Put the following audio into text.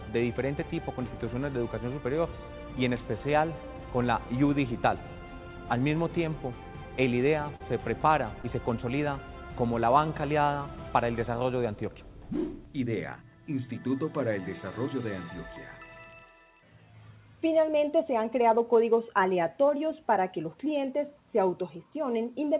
de diferente tipo con instituciones de educación superior y en especial con la U Digital. Al mismo tiempo, el IDEA se prepara y se consolida como la banca aliada para el desarrollo de Antioquia. IDEA, Instituto para el Desarrollo de Antioquia. Finalmente se han creado códigos aleatorios para que los clientes se autogestionen